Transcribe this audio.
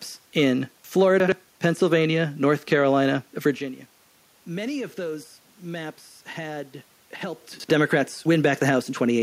in Florida, Pennsylvania, North Carolina, Virginia. Many of those maps had helped Democrats win back the House in